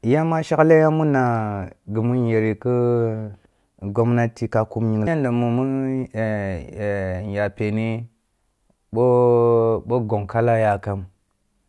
Ya ma shakle ya muna ghi mu nyere ku gomnati ka kum nya peni, ъo-ъo gongkala yakam,